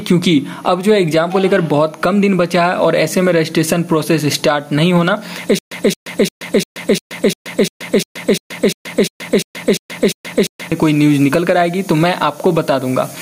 क्योंकि अब जो है एग्ज़ाम को लेकर बहुत कम दिन बचा है और ऐसे में रजिस्ट्रेशन प्रोसेस स्टार्ट नहीं होना में कोई न्यूज़ निकल कर आएगी तो मैं आपको बता दूंगा